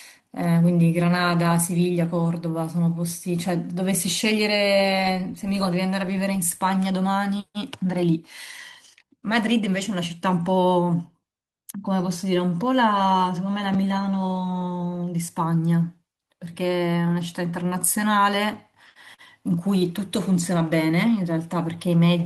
Eh, quindi Granada, Siviglia, Cordova sono posti, cioè dovessi scegliere, se mi dicono devi andare a vivere in Spagna domani, andrei lì. Madrid invece è una città un po', come posso dire, un po' la, secondo me la Milano di Spagna, perché è una città internazionale in cui tutto funziona bene in realtà perché i